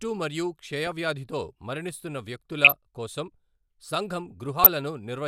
మరియు క్షయవ్యాధితో మరణిస్తున్న వ్యక్తుల కోసం సంఘం గృహాలను